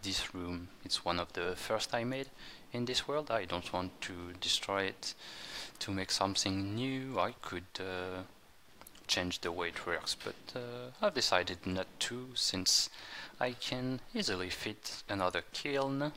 this room, it's one of the first I made in this world, I don't want to destroy it to make something new, I could uh, change the way it works, but uh, I've decided not to, since I can easily fit another kiln,